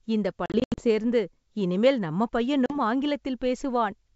இந்தப் பள்ளியில் சேர்ந்து, இனிமேல் நம்ம பையனும் ஆங்கிலத்தில் பேசுவான்